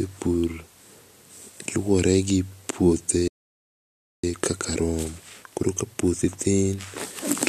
e pur luore gi puothe kaka rom. Koro ka puothi thin,